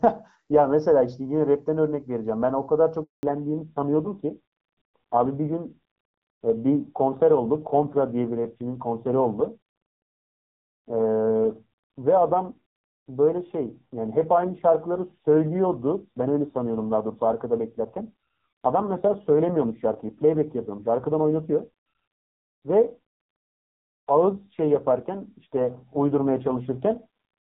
ya mesela işte yine rapten örnek vereceğim. Ben o kadar çok eğlendiğimi sanıyordum ki abi bir gün e, bir konser oldu. Kontra diye bir rapçinin konseri oldu. Ee, ve adam böyle şey yani hep aynı şarkıları söylüyordu. Ben öyle sanıyordum daha doğrusu arkada beklerken. Adam mesela söylemiyormuş şarkıyı. Playback yapıyormuş. Arkadan oynatıyor. Ve ağız şey yaparken işte uydurmaya çalışırken